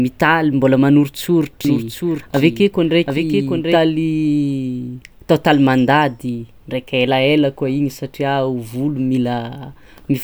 mitaly mbôla manoritsoritry, aveke koa ndraiky taly atao taly mandady ndraiky hailahaila koa igny satria o volo mila